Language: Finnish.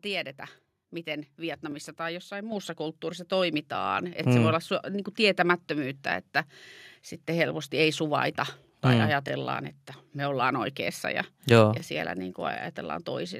tiedetä, miten Vietnamissa tai jossain muussa kulttuurissa toimitaan. Että mm. se voi olla niin kuin tietämättömyyttä, että sitten helposti ei suvaita tai mm. ajatellaan, että me ollaan oikeassa ja, Joo. ja siellä niin kuin ajatellaan toisin